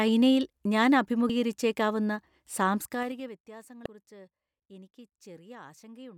ചൈനയിൽ ഞാൻ അഭിമുഖീകരിച്ചേക്കാവുന്ന സാംസ്കാരിക വ്യത്യാസങ്ങളെക്കുറിച്ച് എനിക്ക് ചെറിയ ആശങ്കയുണ്ട്.